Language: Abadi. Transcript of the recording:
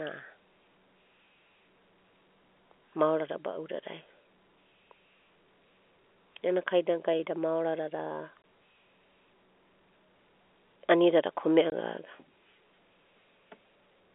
maorada ba'udadai, ena kainagai da maoradada anidada kome'a gaga.